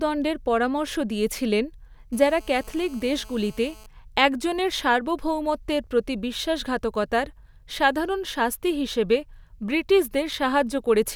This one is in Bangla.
পরামর্শ দিয়েছিলেন, যারা ক্যাথলিক দেশগুলিতে একজনের সার্বভৌমত্বের প্রতি বিশ্বাসঘাতকতার, সাধারণ শাস্তি হিসেবে ব্রিটিশদের সাহায্য করেছিল।